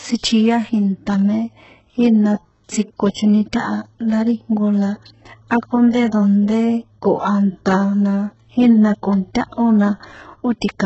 sítjia jinta mé jína tsjikochoni táha ndá ri jnko la ákjonde donde koha nta na jína con táhó na ó ti̱kao̱